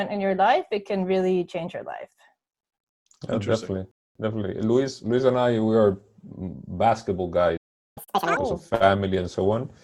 in your life it can really change your life yeah, definitely definitely luis luis and i we are basketball guys especially oh. because of oh. family and so on